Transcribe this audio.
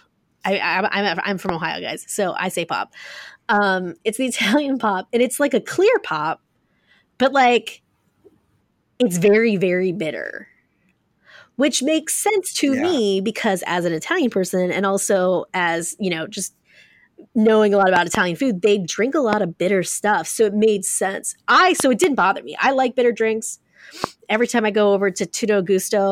I, I, I'm from Ohio, guys, so I say pop. Um, it's the Italian pop, and it's like a clear pop, but like it's very, very bitter which makes sense to yeah. me because as an Italian person and also as, you know, just knowing a lot about Italian food, they drink a lot of bitter stuff. So it made sense. I so it didn't bother me. I like bitter drinks. Every time I go over to Tutto Gusto